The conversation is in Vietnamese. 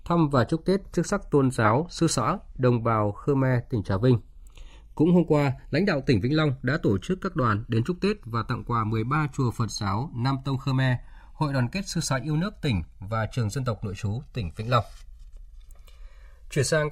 thăm và chúc Tết chức sắc tôn giáo sư sãi đồng bào Khmer tỉnh Trà Vinh. Cũng hôm qua, lãnh đạo tỉnh Vĩnh Long đã tổ chức các đoàn đến chúc Tết và tặng quà 13 chùa Phật giáo Nam Tông Khmer, Hội đoàn kết sư sãi yêu nước tỉnh và Trường dân tộc nội trú tỉnh Vĩnh Long. Chuyển sang